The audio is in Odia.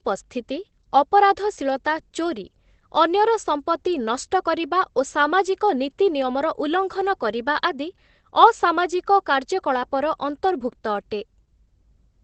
ଅନୁପସ୍ଥିତି, ଅପରାଧଶୀଳତା ଚୋରି, ଅନ୍ୟର ସମ୍ପତ୍ତି ନଷ୍ଟ କରିବା ଓ ସାମାଜିକ ନୀତିନିୟମର ଉଲଂଘନ କରିବା ଆଦି ଅସାମାଜିକ କାର୍ଯ୍ୟକଳାପର ଅନ୍ତର୍ଭୁକ୍ତ ଅଟେ ।